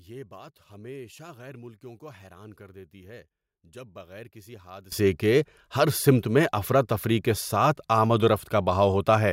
یہ بات ہمیشہ غیر ملکیوں کو حیران کر دیتی ہے جب بغیر کسی حادثے کے ہر سمت میں افراتفری کے ساتھ آمد و رفت کا بہاؤ ہوتا ہے۔